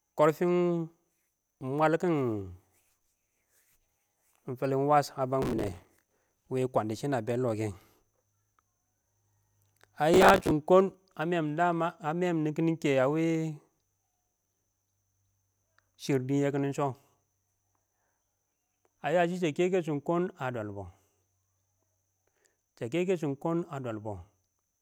Korfin mwalkɪn fɪlɪnwəs ə bəng mɪnɛ wɪ kwəndɪshɪ nə bɛɛn lɔɔ kɛ, ə yəə chʊn gɔɔn ə mɛɛm dəma, ə mɛɛm nɪn kɪ nɪ kɛ ə wɪ, shɪr dɪɪn yɛkɪnɪ shɔ ə yəə shisha keke shɪn kʊn a dɔlbɔ sha keke shɪn kʊn a dolbo